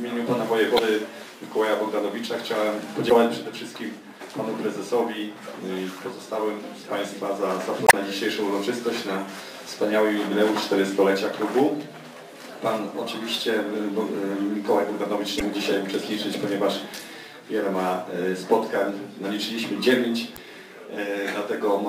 imieniu Pana Wojewody Mikołaja Bogdanowicza chciałem podziękować przede wszystkim Panu Prezesowi i pozostałym z Państwa za zaproszenie na dzisiejszą uroczystość, na wspaniały jubileusz 400-lecia klubu. Pan oczywiście y, y, Mikołaj Bogdanowicz mógł dzisiaj uczestniczyć, ponieważ wiele ma y, spotkań. Naliczyliśmy dziewięć, dlatego moja